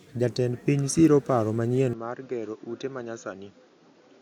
Jatend piny siro paro manyien mar gero ute manyasani